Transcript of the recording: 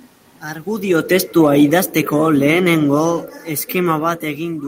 Argudio testua idazteko lehenengo eskema bat egin